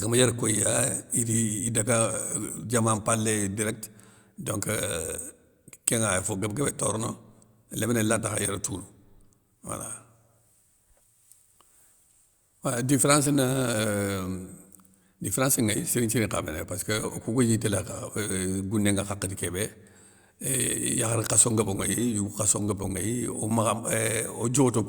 igama yér koyiya, idi idaga éuuh diaman mpalé direct donc kénŋa ay fo guéb guébé torono, léminé lantakha yér tounou, wala. Différence neuuh différence ŋéy siri nthiri nkhaméné, passkeu okou gagni télé euuh gounéŋa hakhati kébé, éeeuuhh yakhari nkhasso nguobo nŋéy yougou khasso ngobo nŋéy, omakhamb euuh odioto